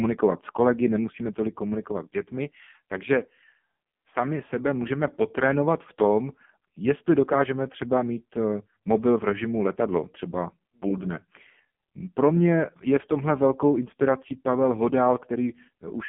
komunikovat s kolegy, nemusíme tolik komunikovat s dětmi, takže sami sebe můžeme potrénovat v tom, jestli dokážeme třeba mít eh, mobil v režimu letadlo, třeba půl dne. Pro mě je v tomhle velkou inspirací Pavel Hodál, který eh, už